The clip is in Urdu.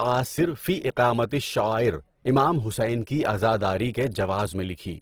العاثِر فِی اِقامۃِ الشَّعائِر امام حسین کی عزاداری کے جواز میں لکھی۔